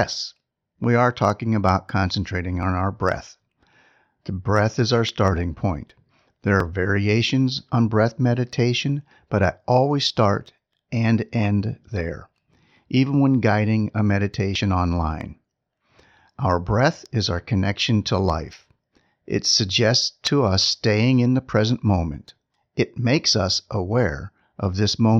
Yes, we are talking about concentrating on our breath. The breath is our starting point. There are variations on breath meditation, but I always start and end there, even when guiding a meditation online. Our breath is our connection to life. It suggests to us staying in the present moment. It makes us aware of this moment